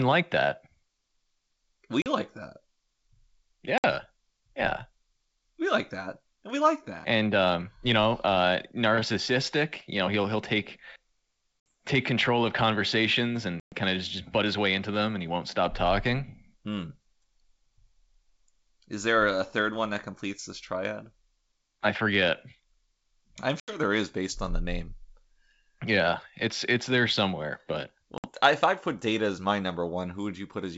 like that. We like that. Yeah. Yeah. We like that. And we like that. And um, you know, uh narcissistic, you know, he'll he'll take take control of conversations and kind of just, just butt his way into them and he won't stop talking. Hmm. Is there a third one that completes this triad? I forget. I'm sure there is based on the name. Yeah, it's it's there somewhere, but well, if I put Data as my number one, who would you put as